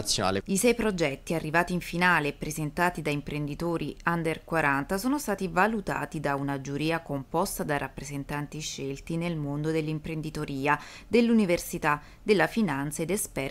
generazionale. I sei progetti arrivati in finale e presentati da imprenditori under 40 sono stati valutati da una giuria composta da rappresentanti scelti nel mondo dell'imprenditoria, dell'università, della finanza ed esperti